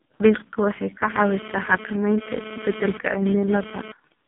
Dhirtu waxay ka caawisaa xakamaynta isbedelka cimilada.